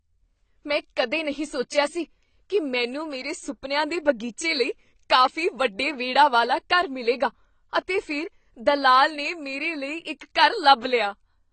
ਮੈਂ ਕਦੇ ਨਹੀਂ ਸੋਚਿਆ ਸੀ ਕੀ ਮੈਨੂੰ ਮੇਰੇ ਸੁਪਨਿਆਂ ਦੇ ਬਗੀਚੇ ਲਈ ਕਾਫ਼ੀ ਵੱਡੇ ਵਿਹੜਾ ਵਾਲਾ ਘਰ ਮਿਲੇਗਾ, ਅਤੇ ਫਿਰ ਦਲਾਲ ਨੇ ਮੇਰੇ ਲਈ ਇੱਕ ਘਰ ਲੱਭ ਲਿਆ!